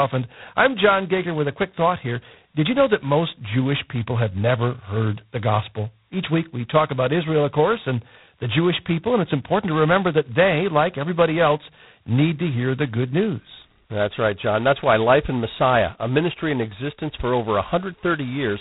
often. I'm John Gauger with a quick thought here. Did you know that most Jewish people have never heard the gospel? Each week we talk about Israel, of course, and the Jewish people, and it's important to remember that they, like everybody else, need to hear the good news. That's right, John. That's why Life in Messiah, a ministry in existence for over 130 years,